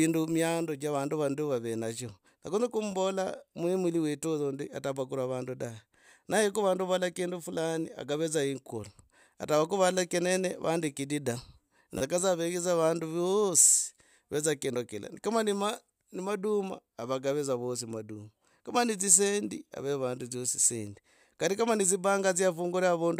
vandi vave nacho. nekunyi kumbola mwmili wetu. Wetu ndi atabagura vandu da naheku vandu valala kindu fulani agave dza equal atavakwa vandi kinene vandi kidi da yenyaka yegi vandu vosi vave kindu kilala. Kama ni ma maduma avagave dza vosi maduma kama ni dzisendi ave vandu vosi dzisendi kari kamani dzibanka dzatunguza avundu